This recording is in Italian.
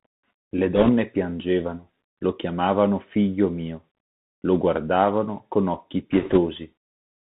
Le donne piangevano, lo chiamavano «figlio mio», lo guardavano con occhi pietosi.